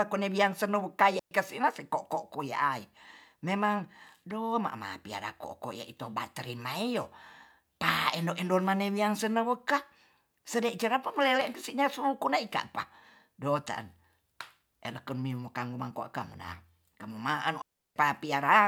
kone wiang senewu kaye ika'si masi ko koye ai memang du mama piara koko ye ito barterimaio pa endon-endon manewian sunewuka sede jerape melele kersi ner suur koer kapang doten ene kumin mukan mumako kamna mamuma anu sepapi are